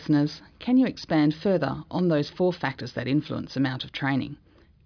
listeners, can you expand further on those four factors that influence amount of training?